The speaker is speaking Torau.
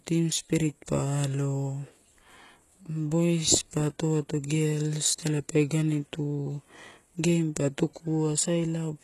team spirit pa alo, boys dipa ato ato girls itai pa iganitu game pa tukua sai lao